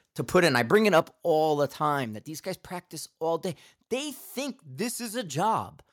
to put in. I bring it up all the time that these guys practice all day. They think this is a job,